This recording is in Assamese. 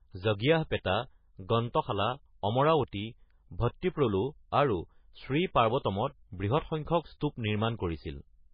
জগ্গিয়াহপেটা, গন্তশালা, অমৰাৱতী ভট্টীপ্ৰলু আৰু শ্ৰী পাৰ্বতমত বৃহৎ সংখ্যক স্তুপ নিৰ্মাণ কৰিছিল।